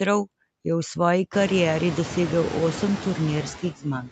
je v svoji karieri dosegel osem turnirskih zmag.